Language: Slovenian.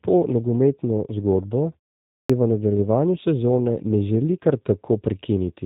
lepo nogometno zgodbo, ki je v nadaljevanju sezone ne želi kar tako prekiniti.